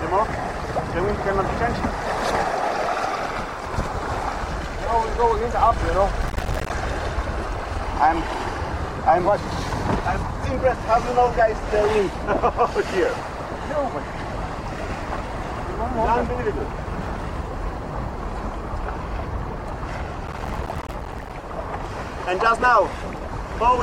The wind cannot change. Now we go up, you know. I'm, I'm what? I'm impressed how you know guys the wind here. No, but. Unbelievable. And just now, bow